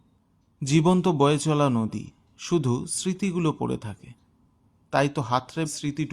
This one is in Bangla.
জীবন্ত বয়ে চলা নদী শুধু স্মৃতিগুলো পড়ে থাকে তাই তো হাতড়ে স্মৃতিটুকু